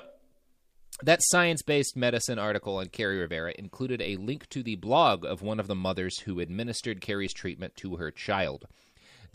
that science based medicine article on Carrie Rivera included a link to the blog of one of the mothers who administered Carrie's treatment to her child.